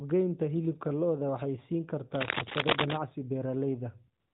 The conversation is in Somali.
Suuqgeynta hilibka lo'da waxay siin kartaa fursado ganacsi beeralayda.